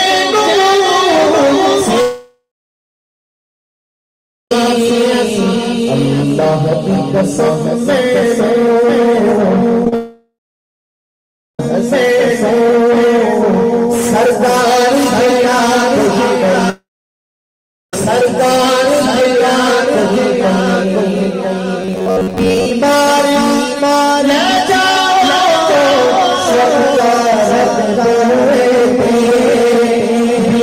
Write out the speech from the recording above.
कसम मेरे अल्लाह मेरे सरदार भैया सरदार भैया और बीमार